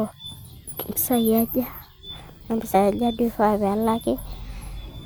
mpisai aja kampisai aja duo ifaa peelaki